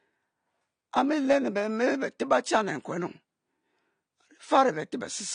amilenu be-me beteb-bechang le nkuleuu avifavo beteb besisen.